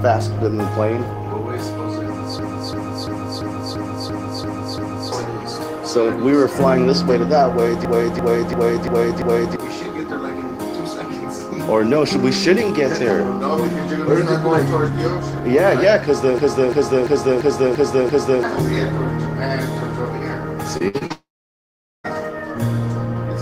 faster than the plane? What way supposedly is it east. east. So we were flying this way to that way. Do We should get there like or no, should, we shouldn't get there. No, because you're going to going towards the ocean. Yeah, right? yeah, because the, Japan, towards over here. See? yeah. It's